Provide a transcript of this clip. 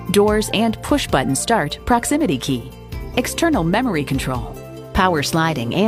doors and push-button start proximity key, external memory control, power sliding